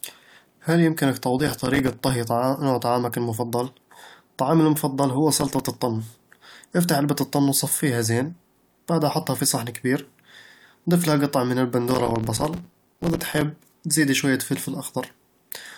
هل يمكنك توضيح طريقة طهي طعا- نوع طعامك المفضل؟ طعامي المفضل هو سلطة الطن افتح علبة الطن وصفّيها زين، بعدها حطها في صحن كبير ضيف لها قطع من البندورة والبصل، وإذا تحب تزيد شوية فلفل أخضر